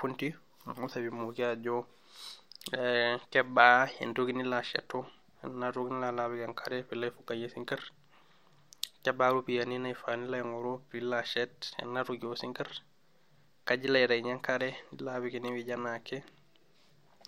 orfundi, ang'as aipimoki aajo, we kebaa entoki nilo ashetu ena toki nanapita enkare pee ilo aipangie sinkir, kebaa iropiyiani nilo aing'oru pee ilo atum ena toki oosinkir. kaji Iko aitayunye enkare ilo apik ene wueji, enaake,